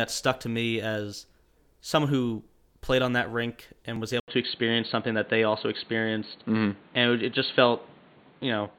that stuck to me as someone who played on that rink and was able to experience something that they also experienced, mm-hmm. and it just felt, you know,